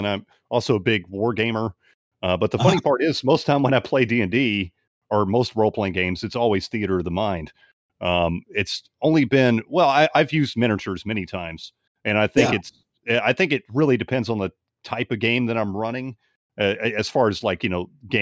and I'm also a big war gamer. Uh, but the uh-huh. funny uh-huh. part is most time when I play D and D or most role playing games, it's always theater of the mind. Um, it's only been well, I, have used miniatures many times, and I think yeah. it's Eh, I think it really depends on the type of game that I'm running. Uh, as far as like you know